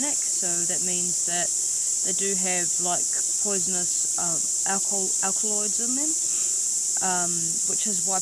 so that means that they do have like poisonous um, alcohol alkaloids in them um, which is why